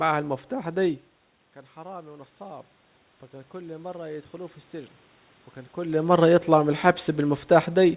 المفتاح دي كان حرامي ونصاب، فكان كل مره يدخلوه في السجن، فكان كل مرة يطلع من الحبس بالمفتاح دي